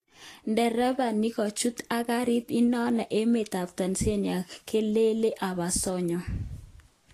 Derepa nikochut ak garit inano emet ap Tanzania kelele Obasanjo.